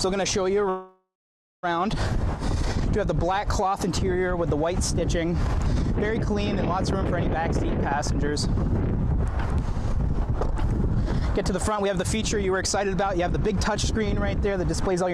still going to show you around. You have the black cloth interior with the white stitching. Very clean and lots of room for any backseat passengers. Get to the front, we have the feature you were excited about. You have the big touchscreen right there that displays all your